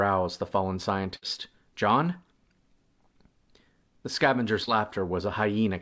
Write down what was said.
rouse the fallen scientist. John? The scavenger's laughter was a hyena